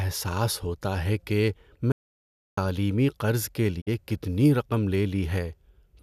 احساس ہوتا ہے کہ میں تعلیمی قرض کے لیے کتنی رقم لے لی ہے